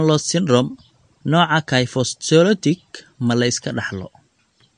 Danlos Syndrome, nooca kyphoscoliotic ma la iska dhaxlo?